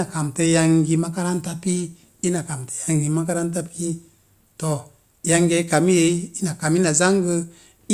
kamtə yangi makaranta pil, ina kamtə yangi makaranta pii. To, yangiya i kami eyi, ina kami na zangə,